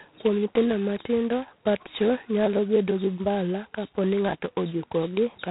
Kuom nyithindo matindo, patchgo nyalo bedo gi mbala kapo ni ng'ato ojukogi